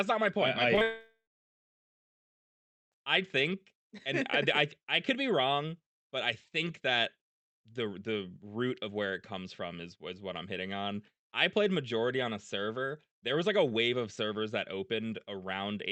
that's not my point. My I point I think and I, I I could be wrong, but I think that the the root of where it comes from is was what I'm hitting on. I played majority on a server. There was like a wave of servers that opened around